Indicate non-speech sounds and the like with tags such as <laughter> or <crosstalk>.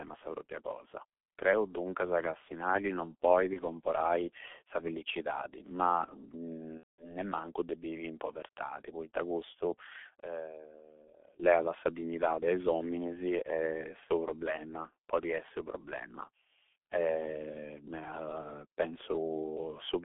a sa propria cosa. Creu duncasa ca s'inari non poidi comporai sa felliccidadi ma <hesitation> nemmancu de bivi in povertadi poitta custu <hesitation> leada sa dignidadi a is omminis e su problema podi essi u problema <hesitation> ma penzu a